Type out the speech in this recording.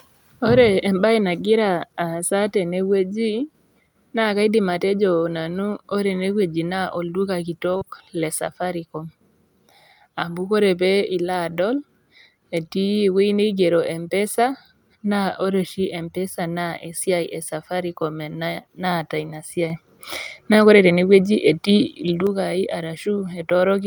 Ore embaye nagira aasa tenewueji naa kaidim atejo nanu ore ene wueji naa olduka kitok le safaricom ama kore pee ilo adol etii ewueji neigero mpesa naa kore oshi mpesa naa esiai e safaricom naata ina siai naa kore tenewueji naa etii ildukai arashu etooroki